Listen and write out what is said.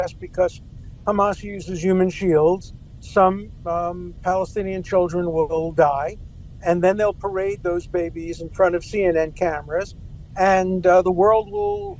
because Hamas uses human shields, some um, Palestinian children will die. And then they'll parade those babies in front of CNN cameras, and uh, the world will